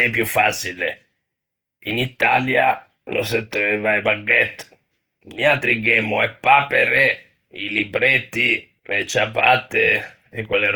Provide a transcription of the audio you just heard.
Esempio façile, in Italia no se treuva e baguette; niatri gh'emmo e papere, i libretti e ciabatte e quelle